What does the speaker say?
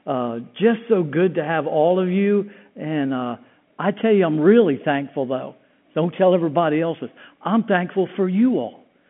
uh, just so good to have all of you. And uh, I tell you, I'm really thankful, though. Don't tell everybody else this. I'm thankful for you all.